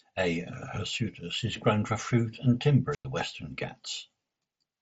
"A. hirsutus", is grown for fruit and timber the Western Ghats.